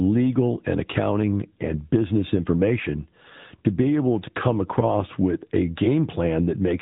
legal and accounting and business information to be able to come across with a game plan that makes